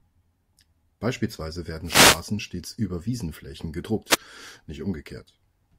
Beispielsweise werden Straßen stets über Wiesenflächen gedruckt, nicht umgekehrt.